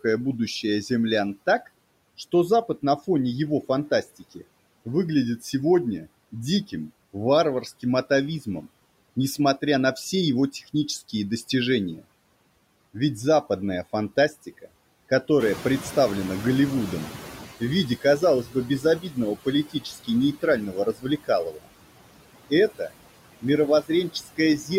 будущее землян так, что Запад на фоне его фантастики выглядит сегодня диким, варварским атовизмом, несмотря на все его технические достижения. Ведь западная фантастика – которая представлена Голливудом, в виде, казалось бы, безобидного политически нейтрального развлекалова. Это мировоззренческое